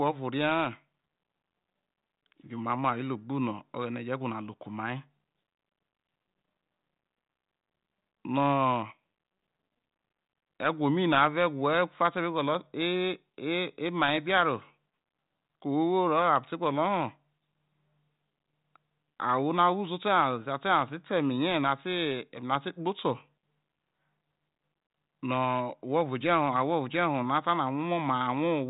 owo ovore rie ha, yo omamo oware logbo no oghene jo ewho na ru ke̱ omai, no ewho mai na avo ewho ofa te be gwolo gwolo hore, ahwono a wuzou a te nyaze te ta hore ohwo ovo je hore he no a ta no̱ a nwa ahwoho̱